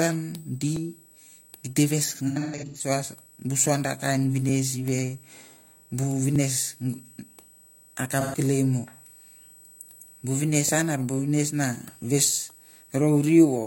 di, gi te ves ngan ke gi sua sua da kain vines i ve bu vines akap kelei mo, bu vines an bu vine na ves rouriu o